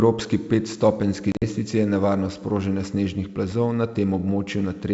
evropski petstopenjski lestvici je nevarnost proženja snežnih plazov na tem območju na